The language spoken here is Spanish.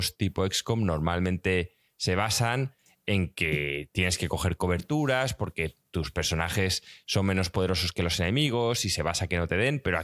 tipo XCOM normalmente se basan en que tienes que coger coberturas porque tus personajes son menos poderosos que los enemigos y se basa que no te den, pero